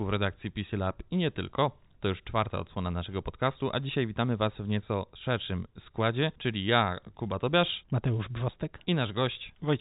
redakcji PC Lab i nie tylko. To już czwarta odsłona naszego podcastu, a dzisiaj witamy Was w nieco szerszym składzie, czyli ja, Kuba Tobiasz, Mateusz Brzostek i nasz gość Wojciech